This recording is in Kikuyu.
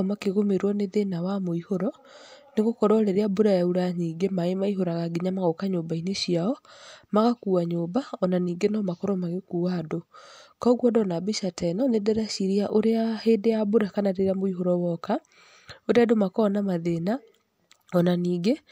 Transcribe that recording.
makĩgũmĩrwo nĩ thĩna wa mũihũro, nĩ gũkorwo rĩrĩa mbura yaura nyingĩ maĩ maihũraga nginya magoka nyũmba-inĩ ciao, magakua nyũmba, ona ningĩ no makorwo magĩkua andũ. Koguo ndona mbica ta ĩno, nĩ ndĩreciria ũrĩa hĩndĩ ya mbura kana rĩrĩa mũihũro woka, ũrĩa andũ makoragwo na mathĩna, ona ningĩ,